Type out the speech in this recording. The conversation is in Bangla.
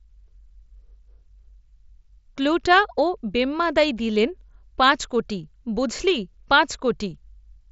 ক্লূটা, ও বেম্মদাই দিলেন, পাঁচ কোটি, বুঝলি, পাঁচ কোটি